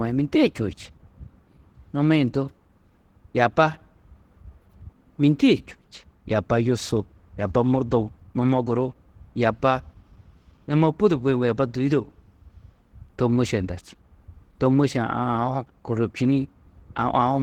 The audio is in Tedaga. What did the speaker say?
čuo či. Numi-ĩ du yaaba mîndee čûo či, yaaba yusu, yaaba murdom, numo guru yaaba, numo budi bui-ĩ yaaba dûyudem, to mòše ndar či, to môše-ã aũ, aũ hu kôrobčini, aũ, aũ hu